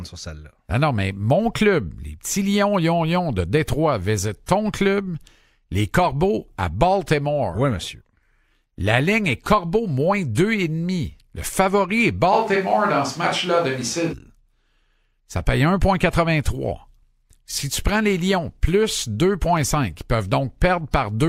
sur celle-là. Ah non, mais mon club, les petits lions, lions, de Détroit visitent ton club, les corbeaux à Baltimore. Oui, monsieur. La ligne est corbeau moins 2,5. Le favori est Baltimore dans ce match-là à domicile. Ça paye 1,83. Si tu prends les lions, plus 2,5, ils peuvent donc perdre par deux